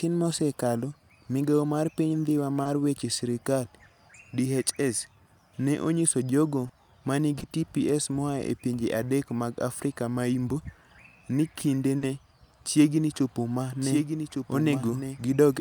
mosekalo, Migawo mar Piny Dhiwa mar Weche Sirkal (DHS) ne onyiso jogo ma nigi TPS moa e pinje adek mag Afrika ma Yimbo, ni kinde ne chiegni chopo ma ne onego gidog e